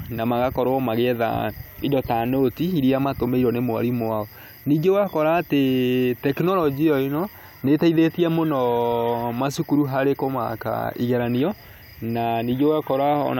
na magakorwo magĩetha indo ta nũti iria matũmĩirwo nĩ mwarimũ wao. Ningĩ ũgakora atĩ tekinoronjĩ oĩno nĩ ĩteithĩtie mũno macukuru harĩ kũmaka igeranio na ningĩ ũgakora ona